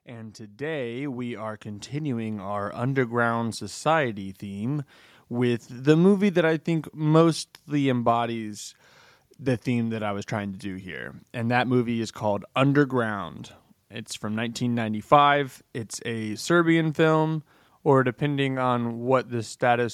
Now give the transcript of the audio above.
and today we are continuing our Underground Society theme with the movie that I think mostly embodies the theme that I was trying to do here. And that movie is called Underground. It's from 1995, it's a Serbian film or depending on what the status